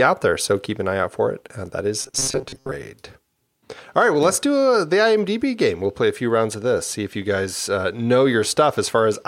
out there. So keep an eye out for it. And that is Centigrade. All right, well, let's do a, uh, the IMDb game. We'll play a few rounds of this, see if you guys uh, know your stuff as far as